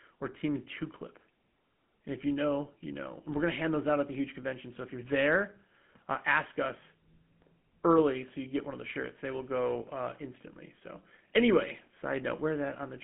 or team two clip. And if you know, you know. And we're going to hand those out at the huge convention. So if you're there, uh, ask us early so you get one of the shirts. They will go uh, instantly. So, anyway, side note, wear that on the